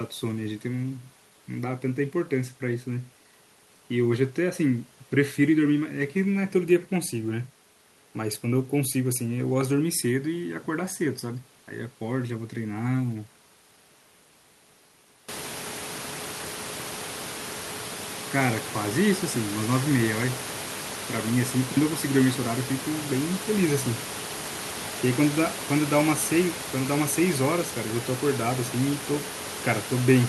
do sono, e a gente não, não dá tanta importância pra isso, né? E hoje até, assim, prefiro ir dormir, mais- é que não é todo dia que eu consigo, né? Mas quando eu consigo, assim, eu gosto de dormir cedo e acordar cedo, sabe? Aí eu acordo, já vou treinar. Cara, quase isso, assim, umas nove e meia, vai. Pra mim, assim, quando eu consigo dormir esse horário, eu fico bem feliz, assim. Porque aí quando dá, quando dá umas seis, quando dá umas seis horas, cara, eu já tô acordado assim e tô, cara, tô bem,